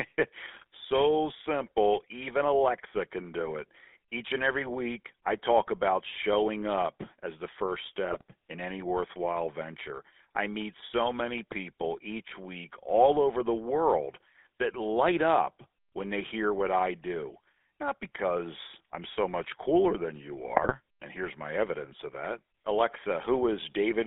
so simple, even Alexa can do it. Each and every week, I talk about showing up as the first step in any worthwhile venture. I meet so many people each week all over the world that light up when they hear what I do. Not because I'm so much cooler than you are, and here's my evidence of that. Alexa, who is David